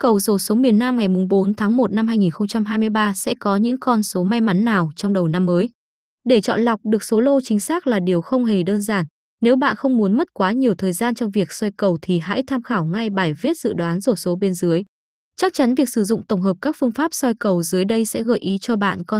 cầu sổ số miền Nam ngày 4 tháng 1 năm 2023 sẽ có những con số may mắn nào trong đầu năm mới. Để chọn lọc được số lô chính xác là điều không hề đơn giản. Nếu bạn không muốn mất quá nhiều thời gian trong việc xoay cầu thì hãy tham khảo ngay bài viết dự đoán rổ số bên dưới. Chắc chắn việc sử dụng tổng hợp các phương pháp soi cầu dưới đây sẽ gợi ý cho bạn con